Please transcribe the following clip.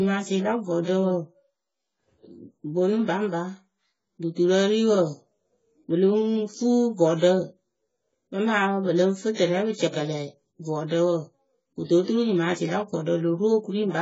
Nyɩmaasɩ la vɔɖǝ wǝǝ bonu ŋpaŋpa duturǝ ɖi wǝǝ pɨ lɨŋ fuu vɔɖǝ amaa pɨ lɨŋ fɨ tɨrɛ pɨ cɛkɛlɛ vɔɖǝ wǝǝ kɨto oturu nyɩmaasɩ la vɔrʊrǝ lo ru okori ŋpa